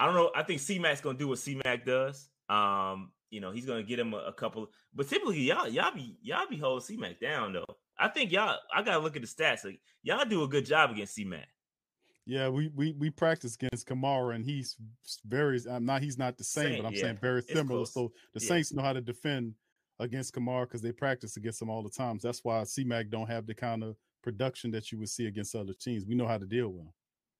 I don't know. I think C Mac's gonna do what C Mac does. Um, you know, he's gonna get him a, a, couple. But typically, y'all y'all be y'all be holding C Mac down though. I think y'all. I gotta look at the stats. Like y'all do a good job against C Mac. Yeah, we we we practice against Kamara, and he's very. I'm not. He's not the same, same but I'm yeah. saying very similar. So the yeah. Saints know how to defend against Kamara because they practice against him all the times. So that's why CMAC don't have the kind of production that you would see against other teams. We know how to deal with him.